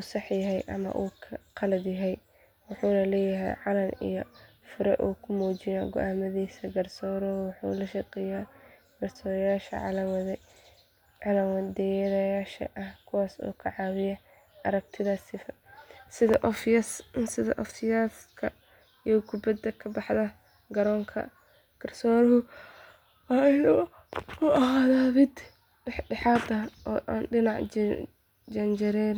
sax yahay ama uu khaldan yahay wuxuuna leeyahay calan iyo fure uu ku muujiyo go’aamadiisa garsooruhu wuxuu la shaqeeyaa garsooreyaasha calanwadeyaasha ah kuwaas oo ka caawiya aragtiyada sida ofsaydka iyo kubbadda ka baxda garoonka garsooruhu waa in uu ahaadaa mid dhexdhexaad ah aan dhinacna u janjeerin